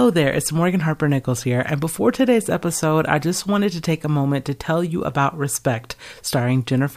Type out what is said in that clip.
there. It's Morgan Harper Nichols here. And before today's episode, I just wanted to take a moment to tell you about Respect, starring Jennifer